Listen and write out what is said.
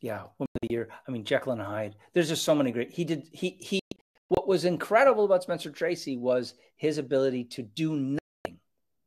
yeah, Woman of the Year. I mean, Jekyll and Hyde. There's just so many great. He did. He he. What was incredible about Spencer Tracy was his ability to do nothing.